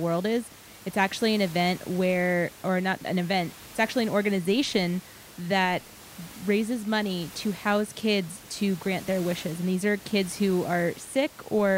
World is, it's actually an event where, or not an event, it's actually an organization that raises money to house kids to grant their wishes. And these are kids who are sick or,